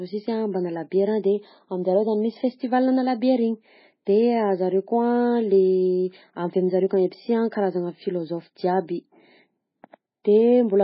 saucisse mbana labiera de aminjareo zany misy festival ana labiera iny de zareo koa le avy aminjareo aby si karazana filôzôfa jiaby de mbola